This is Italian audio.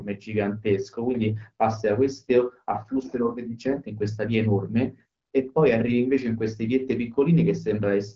gigantesco, quindi passi da questo afflusso enorme di gente in questa via enorme e poi arrivi invece in queste viette piccoline che sembra di